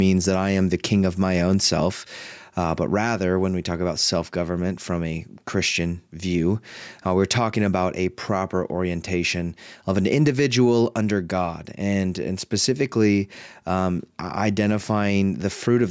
means that I am the king of my own self. Uh, but rather, when we talk about self government from a Christian view, uh, we're talking about a proper orientation of an individual under God, and, and specifically um, identifying the fruit of